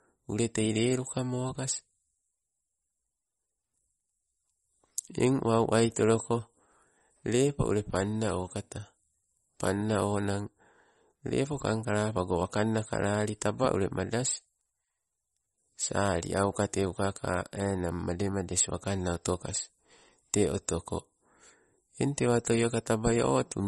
Ule tei leluka mokas, eng wau aitoloko lepo ule pannao kata, panna onang lepo kangkalapago wankanna ka lali taba ule madas, sali auka teuka ka, enang mademades otokas, te otoko, eng, tewa otoia katabaio awa owatu